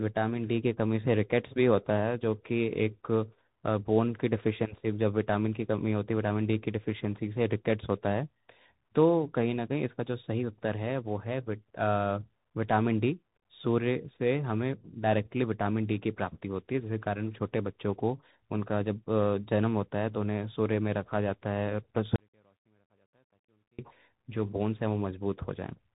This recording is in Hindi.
विटामिन डी की कमी से रिकेट्स भी होता है जो कि एक बोन की डिफिशियंसी जब विटामिन की कमी होती है विटामिन डी की डिफिशियंसी से रिकेट्स होता है तो कहीं ना कहीं इसका जो सही उत्तर है वो है विट, आ, विटामिन डी सूर्य से हमें डायरेक्टली विटामिन डी की प्राप्ति होती है जिसके कारण छोटे बच्चों को उनका जब अ, जन्म होता है तो उन्हें सूर्य में रखा जाता है प्र- सूर्य जो बोन्स हैं वो मजबूत हो जाएं